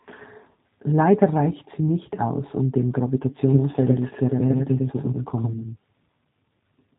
Leider reicht sie nicht aus, um dem Gravitationsfeld der Erde zu entkommen.